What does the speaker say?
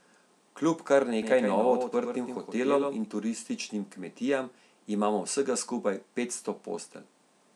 Kljub kar nekaj novo odprtim hotelom in turističnim kmetijam, imamo vsega skupaj petsto postelj.